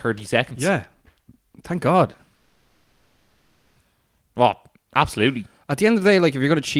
thirty seconds. yeah, thank God. Well, absolutely. At the end of the day, like if you're gonna cheat